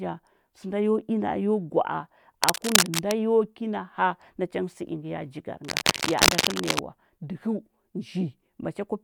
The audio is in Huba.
ja, sənda yo i na a yo gwa a, aku ndə nda yo kina həa, nacha ngə sə ingə ya jigar nga, ya a da kəl naya wa, dəhəu nji, macha kwa